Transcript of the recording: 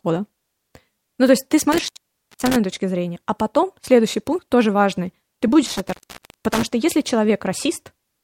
дохода, ну, то есть ты смотришь точки зрения. А потом следующий пункт тоже важный. Ты будешь что если человек расист,